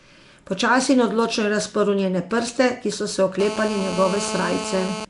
Počasi in odločno je razprl njene prste, ki so se oklepali njegove srajce.